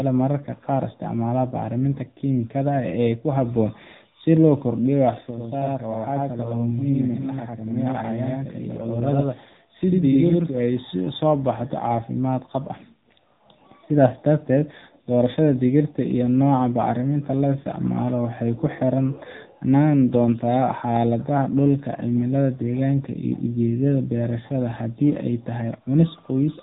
kale mararka qaar isticmaalaa bacriminta kiimikada ee ku habboon si loo kordhiyo wax-soo-saarka. Waxa kale oo muhiim ah in la xakameeyo cayayaanka iyo cudurrada si digirtu u soo baxdo si caafimaad qab ah. Sidaa darteed, doorashada digirta iyo nooca bacriminta la isticmaalo waxay ku xirnaan doonaan xaaladda dhulka, cimilada deegaanka, iyo ujeedada beerashada haddii ay tahay cunis qoyska